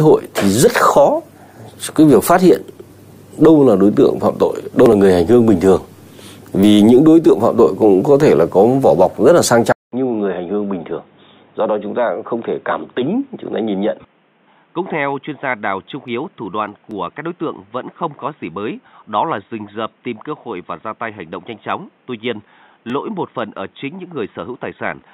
hội thì rất khó cái việc phát hiện đâu là đối tượng phạm tội, đâu là người hành hương bình thường vì những đối tượng phạm tội cũng có thể là có vỏ bọc rất là sang trọng như một người hành hương bình thường do đó chúng ta cũng không thể cảm tính chúng ta nhìn nhận cũng theo chuyên gia Đào Trung Hiếu, thủ đoạn của các đối tượng vẫn không có gì mới, đó là rình rập tìm cơ hội và ra tay hành động nhanh chóng. Tuy nhiên, lỗi một phần ở chính những người sở hữu tài sản